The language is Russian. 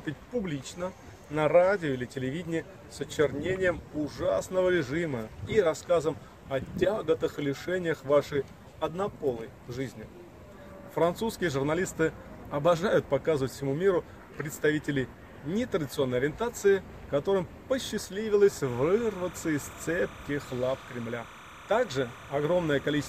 публично на радио или телевидении с очернением ужасного режима и рассказом о тяготах и лишениях вашей однополой жизни. Французские журналисты обожают показывать всему миру представителей нетрадиционной ориентации, которым посчастливилось вырваться из цепких лап Кремля. Также огромное